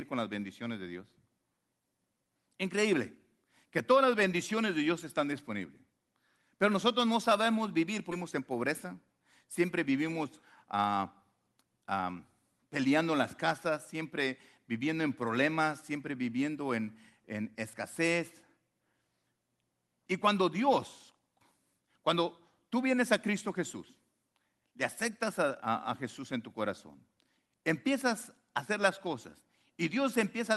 con las bendiciones de Dios. Increíble que todas las bendiciones de Dios están disponibles. Pero nosotros no sabemos vivir porque vivimos en pobreza, siempre vivimos ah, ah, peleando en las casas, siempre viviendo en problemas, siempre viviendo en, escasez. Y cuando Dios, cuando tú vienes a Cristo Jesús, le aceptas a, Jesús en tu corazón, empiezas a hacer las cosas y Dios empieza a